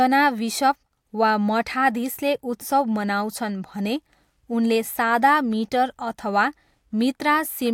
विसप वा मठाधीशले उत्सव मनाउँछन् भने, उनले सादा मिटर अथवा मित्रा